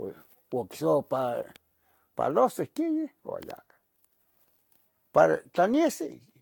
quin uan quiso palohso ihqui ya, para tlanisi